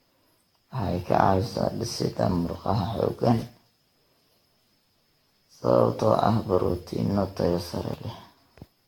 Waxay ka caawisaa dhisidda murqaha xooggan sababtoo ah borotiinno tayo sare leh.